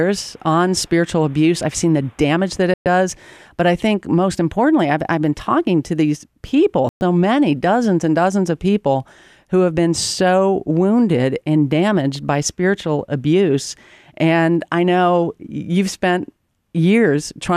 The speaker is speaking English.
years on spiritual abuse. I've seen the damage that it does. But I think most importantly, I've, I've been talking to these people, so many, dozens and dozens of people who have been so wounded and damaged by spiritual abuse. And I know you've spent years trying